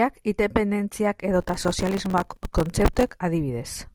Herriak, independentziak edota sozialismoak kontzeptuek, adibidez.